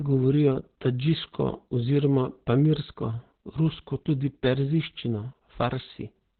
govorijo tadžiško oziroma pamirsko, rusko, tudi perzijščino, farsi.